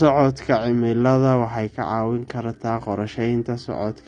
socodka cimilada waxay kaa caawin kartaa qorsheynta socodkaaga.